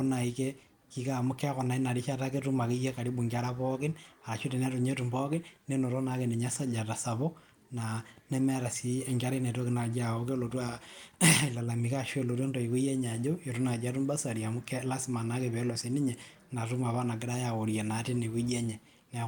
nayii keiko amu keeku naa ake ina rishata eimarie inkera pokin neeku ashuu teneitu inye etum pookin nenoto naa ake esanyata sapuk naa nemeeta sii enkerai naitoki najii aku kelotu ailalamika aashu kelotu naayi intoiwo enye ajo eitu nayii atum basarii amu lasima naake peelo sinye ina tumo apa nagiray aworie naa teine weji enye neeku